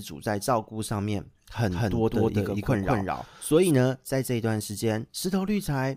主在照顾上面很多的一个困扰。所以呢，在这一段时间，石头滤材